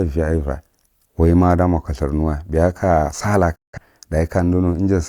vi ava waima da mo kthurnewa beya ka salaka kamdinu ija